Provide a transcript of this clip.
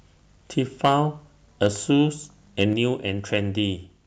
Tefal Asus and New and Trendy